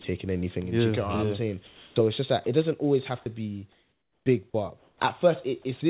taking anything. yeah, you get what yeah. I'm saying? So it's just that it doesn't always have to be big, but at first it, it's